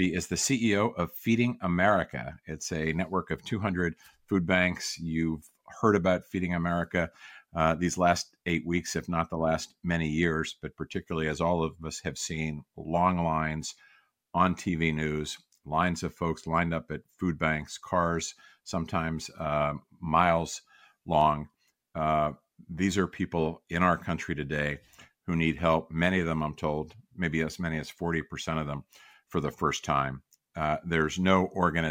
is the CEO of Feeding America. It's a network of 200 food banks. You've heard about Feeding America uh, these last eight weeks, if not the last many years, but particularly as all of us have seen long lines on TV news, lines of folks lined up at food banks, cars, sometimes uh, miles long. Uh, these are people in our country today who need help. Many of them, I'm told, maybe as many as 40% of them for the first time. Uh, there's no